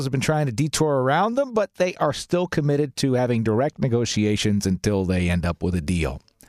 have been trying to detour around them, but they are still committed to having direct negotiations until they end up with a deal.